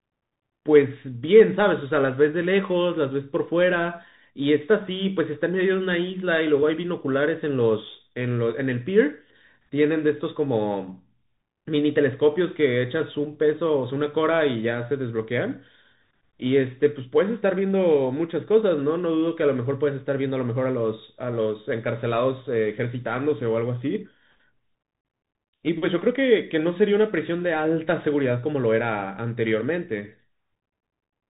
pues bien, ¿sabes? O sea, las ves de lejos, las ves por fuera, y esta sí, pues está en medio de una isla y luego hay binoculares en los, en lo- en el pier, tienen de estos como mini telescopios que echas un peso o sea, una cora y ya se desbloquean. Y este, pues puedes estar viendo muchas cosas, ¿no? No dudo que a lo mejor puedes estar viendo a lo mejor a los, a los encarcelados eh, ejercitándose o algo así. Y pues yo creo que, que no sería una prisión de alta seguridad como lo era anteriormente.